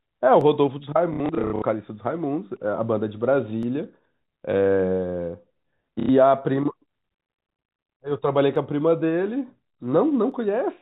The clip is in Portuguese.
É, o Rodolfo dos Raimundos, ele é vocalista dos Raimundos, é a banda de Brasília. É, E a prima, eu trabalhei com a prima dele. Não, não conhece?